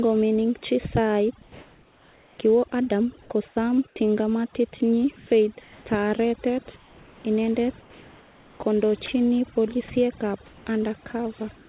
kagomining'chi saait, kiwoo Adam kosaam tingamatit nyi Faith taaretet; inendet kondoochini polisiek ap undercover.